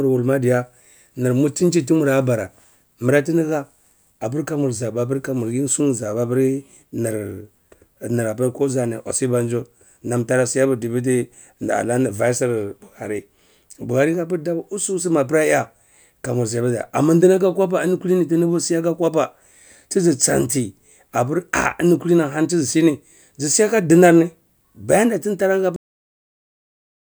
naa diya nir mutinchi tiyarabara mara tindi hah apir kamur za’aba pir kamur use suni za’apir nir osibanjo nam tara siyanamur dibity ana ara nir cice buhari, buhari pir usu-usu mapir ayah, kamur siyar amma ndinam aka kwapa eni kullini tidi nuwa siya’akwa kwapa tisi sauti apir-ah eni ahani tizisini zisi aka dinar ni bayan da tide hapir